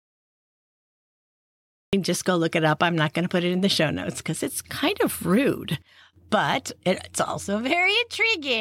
can just go look it up. I'm not going to put it in the show notes because it's kind of rude but it's also very intriguing.